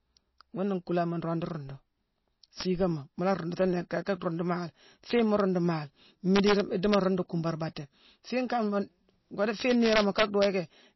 Ghuna nkuulama nroog nruundu. Siigooma mu la ruundutu nnéé-kaye ka ruundu maale. Fiine mu ruundu maale, mmiide idiimo ruundu kumbarbaama. Fiine kane ghune-ngoo dii fiine niirama kaa dii woo yicki